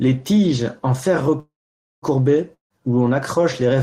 Les tiges en fer recourbé où l'on accroche les